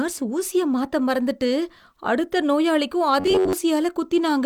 Nurse ஊசிய மாத்த மறந்துட்டு அடுத்த நோயாளிக்கும் அதே ஊசியால குத்தினாங்க.